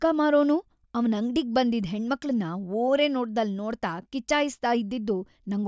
ಮಾರೋನು ಅವ್ನ್ ಅಂಗ್ಡಿಗ್‌ ಬಂದಿದ್ ಹೆಣ್ಮಕ್ಳನ್ನ ಓರೆನೋಟ್ದಲ್‌ ನೋಡ್ತಾ ಕಿಚಾಯಿಸ್ತಾ ಇದ್ದಿದ್ದು ನಂಗ್